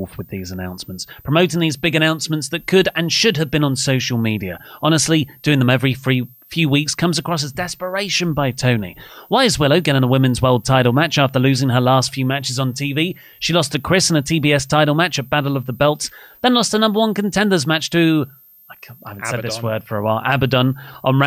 with these announcements, promoting these big announcements that could and should have been on social media. Honestly, doing them every free few weeks comes across as desperation by Tony. Why is Willow getting a women's world title match after losing her last few matches on TV? She lost to Chris in a TBS title match at Battle of the Belts, then lost a number one contenders match to I haven't Abaddon. said this word for a while. Abaddon on